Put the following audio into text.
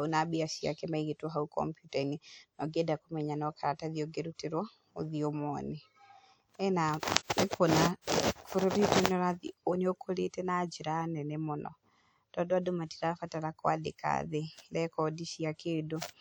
,na mbia ciake maigĩtwo hau kompiuta-inĩ. Ũngĩenda kũmenya no karatathi ũngĩrutĩrwo, ũthiĩ ũmone, hena nĩ ũkuona bũrũri witũ nĩũrathiĩ nĩ ũkũrĩte na njĩra nene mũno, tondũ andũ matirabatara kwandĩka thĩ rekondi cia kĩndũ,